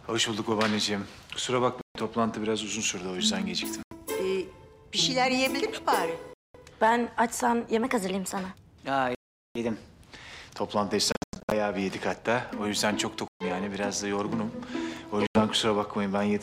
Hoş bulduk babaanneciğim. Kusura bakmayın toplantı biraz uzun sürdü o yüzden geciktim. Ee, bir şeyler yiyebilir mi bari? Ben açsan yemek hazırlayayım sana. Aa yedim. Toplantı esnasında bayağı bir yedik hatta. O yüzden çok tokum yani biraz da yorgunum. O yüzden kusura bakmayın ben